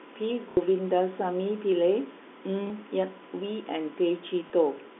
P Govindasamy Pillai Ng Yak Whee and Tay Chee Toh